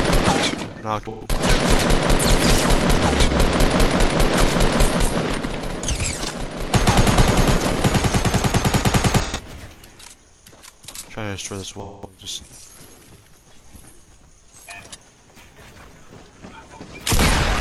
Knocked one. I'm trying to destroy this wall, just